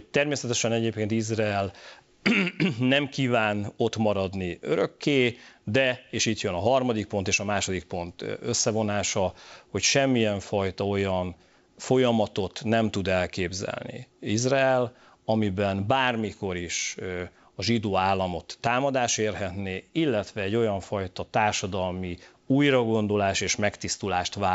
természetesen egyébként Izrael nem kíván ott maradni örökké, de, és itt jön a harmadik pont és a második pont összevonása, hogy semmilyen fajta olyan folyamatot nem tud elképzelni Izrael, amiben bármikor is a zsidó államot támadás érhetné, illetve egy olyan fajta társadalmi újragondolás és megtisztulást vár